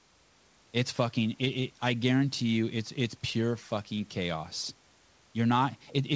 It's fucking. It, it, I guarantee you, it's it's pure fucking chaos. You're not. It,